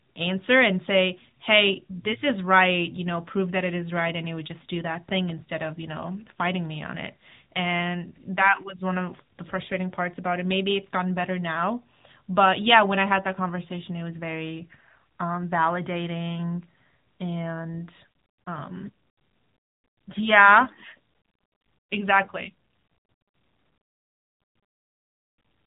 answer and say, hey, this is right, you know, prove that it is right, and it would just do that thing instead of, you know, fighting me on it. And that was one of the frustrating parts about it. Maybe it's gotten better now, but yeah, when I had that conversation, it was very um, validating and um, yeah, exactly.